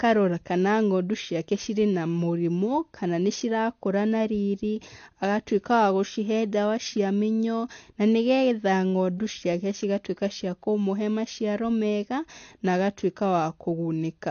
akarora kana ng'ondu ciake ciĩna mũrimũ kana nĩcirakũra na riri. Agatuĩka wa gũcihe ndawa cia mĩnyoo na nĩgetha ng'ondu ciake cigatuĩka cia kũmũhe maciaro mega na agatuĩka wa kũgunĩka